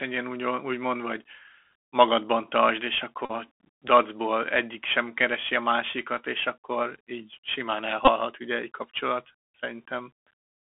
úgy, úgy mondva, vagy magadban tartsd, és akkor dacból egyik sem keresi a másikat, és akkor így simán elhalhat ugye egy kapcsolat, szerintem,